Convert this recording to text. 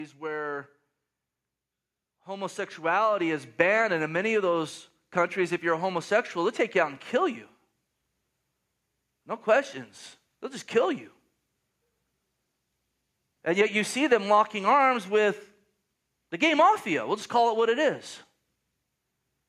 where homosexuality is banned, and in many of those countries, if you're homosexual, they'll take you out and kill you. No questions. They'll just kill you. And yet you see them locking arms with the gay mafia. We'll just call it what it is.